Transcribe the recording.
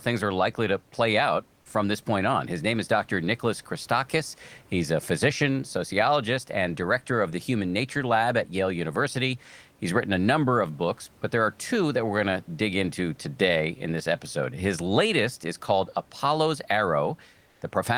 things are likely to play out from this point on. His name is Dr. Nicholas Christakis. He's a physician, sociologist, and director of the Human Nature Lab at Yale University. He's written a number of books, but there are two that we're going to dig into today in this episode. His latest is called Apollo's Arrow The Profound